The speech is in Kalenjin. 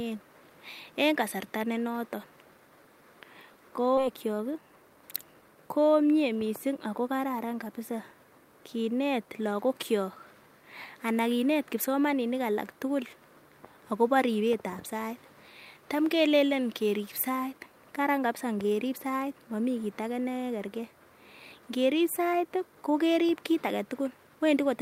en kasarta ne noton ko kiyok kii ko mie missing ako kararan kabisa kinet lokok kyik anan kinet kipsomaninik alak tukuk akobo ribetab sait. Tam kelelen kerib sait Karan kabisa ngerib. Sait momii kit age nekergee l, ngerib sait tii ko kerib kit agetukul wendii